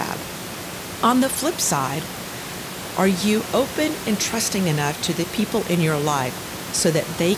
On the flip side, are you open and trusting enough to the people in your life so that they